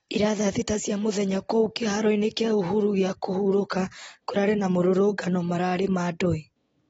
ira thaa thita cia mũthenya kũu kĩharo-inĩ kĩa uhuru gĩa kũhurũka kũrarĩ na mũrũrũngano mararĩ ma ndũĩ